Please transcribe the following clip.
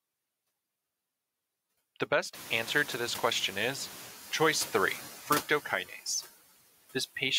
The best answer to this question is choice 3 fructokinase. This patient